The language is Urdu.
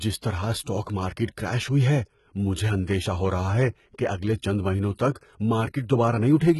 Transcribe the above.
جس طرح اسٹاک مارکیٹ کریش ہوئی ہے، مجھے اندیشہ ہو رہا ہے کہ اگلے چند مہینوں تک مارکیٹ دوبارہ نہیں اٹھے